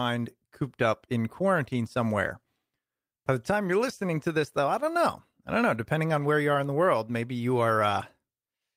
mind cooped up in quarantine somewhere. By the time you're listening to this, though, I don't know. I don't know. Depending on where you are in the world, maybe you are uh,